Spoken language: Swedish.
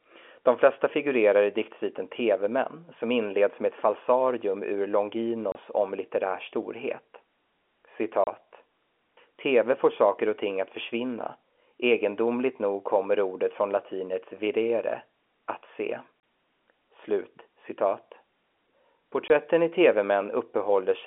De flesta figurerar i diktsviten TV-män som inleds med ett falsarium ur Longinos om litterär storhet. Citat. TV får saker och ting att försvinna. Egendomligt nog kommer ordet från latinets virere, att se. Slut citat. Porträtten i TV-män uppehåller